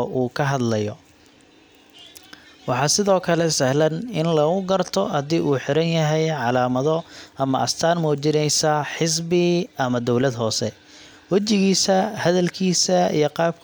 uu ka hadlayo. Waxaa sidoo kale sahlan in lagu garto haddii uu xiran yahay calaamado ama astaan muujinaysa xisbi ama dowlad hoose. Wejigiisa, hadalkiisa, iyo qaabka